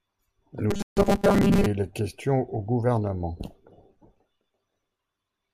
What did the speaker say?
Nous avons terminé les questions au Gouvernement.